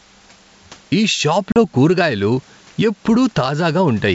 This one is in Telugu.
ఈ షాప్లో కూరగాయలు ఎప్పుడూ తాజాగా ఉంటాయి!